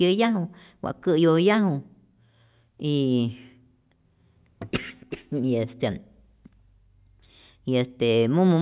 kyeyaju wa' kä'yoyaju y y este y este mumu